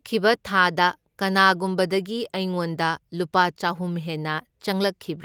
ꯍꯧꯈꯤꯕ ꯊꯥꯗ ꯀꯅꯥꯒꯨꯝꯕꯗꯒꯤ ꯑꯩꯉꯣꯟꯗ ꯂꯨꯄꯥ ꯆꯍꯨꯝ ꯍꯦꯟꯅ ꯆꯪꯂꯛꯈꯤꯕ꯭ꯔꯥ?